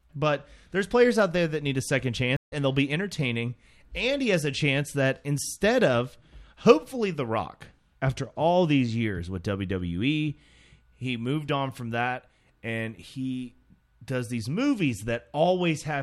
but there's players out there that need a second chance and they'll be entertaining and he has a chance that instead of hopefully the rock after all these years with wwe he moved on from that and he does these movies that always have